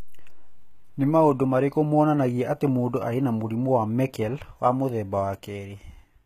Nĩ maũndũ marĩkũ monanagia atĩ mũndũ arĩ na mũrimũ wa Meckel wa mũthemba wa kerĩ?